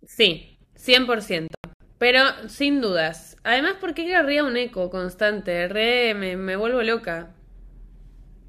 Sí, 100%. Pero sin dudas. Además, porque qué querría un eco constante? Re, me, me vuelvo loca.